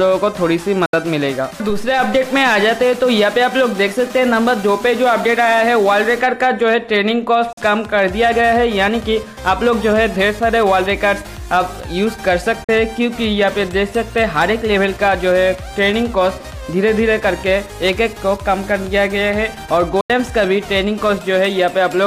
लोगों को थोड़ी सी मदद मिलेगा दूसरे अपडेट में आ जाते हैं तो यहाँ पे आप लोग देख सकते हैं नंबर दो पे जो अपडेट आया है वॉल रेकर का जो है ट्रेनिंग कॉस्ट कम कर दिया गया है यानी कि आप लोग जो है ढेर सारे वॉल रेकर आप यूज़ कर सकते हैं क्योंकि यहाँ पे देख सकते हैं हर एक लेवल का जो है ट्रेनिंग कॉस्ट धीरे धीरे करके एक एक को कम कर दिया गया है और गोलेम्स का भी ट्रेनिंग कॉस्ट जो है यहाँ पे आप लोग